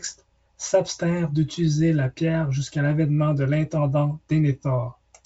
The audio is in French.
texte, s'abstinrent d'utiliser la pierre jusqu'à l'avènement de l'intendant Denethor.